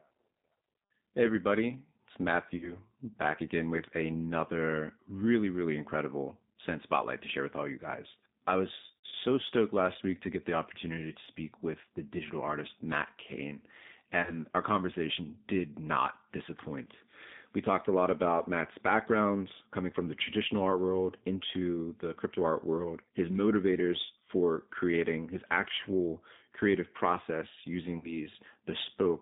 Hey everybody, it's Matthew back again with another really, really incredible Cent Spotlight to share with all you guys. I was so stoked last week to get the opportunity to speak with the digital artist Matt Kane, and our conversation did not disappoint. We talked a lot about Matt's backgrounds, coming from the traditional art world into the crypto art world, his motivators for creating his actual creative process using these bespoke